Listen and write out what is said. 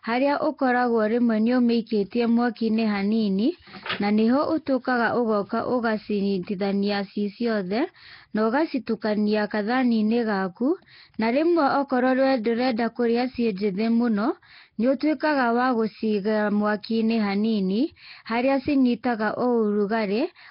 Harĩa ũkaragwo rĩmwe nĩumĩikĩtie mwaki-inĩ hanini. Na nĩho ũtuĩkaga ũgoka ũgacinyitithania ciĩ ciothe, na ũgacitukania gathani-inĩ gaku. Na rĩmwe akorwo we ndũrenda kũria ciĩ njĩthĩ mũno, nĩ ũtuĩkaga wa gũciga mwaki-inĩ hanini harĩa cinyitaga o ũrugarĩ.